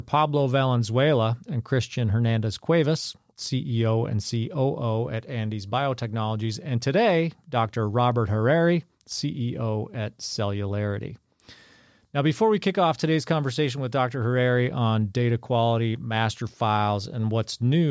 Pablo Valenzuela and Christian Hernandez Cuevas, CEO and COO at Andes Biotechnologies. And today, Dr. Robert Hariri, CEO at Celularity. Now, before we kick off today's conversation with Dr. Hariri on data quality, master files, and what's new